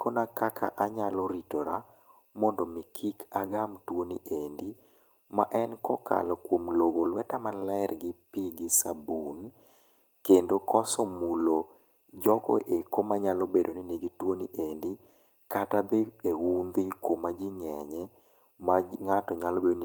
kaka nyalo ritora mondo mi kik agam twoni endi ma en kokalo kwom logo lweta maler ka okalo kuom logo lweta maler gi pi gi sabun kendo koso mulo jogo eko manyalo bedo nigi woni endi kata thi e uthi kuma ji nge'nye ma ngato nyalo bed ni